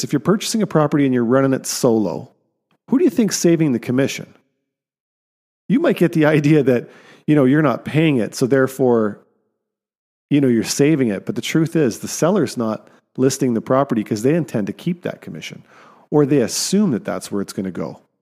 if you're purchasing a property and you're running it solo, who do you think's saving the commission? You might get the idea that, you know, you're not paying it, so therefore, you know, you're saving it. But the truth is, the seller's not listing the property because they intend to keep that commission or they assume that that's where it's going to go.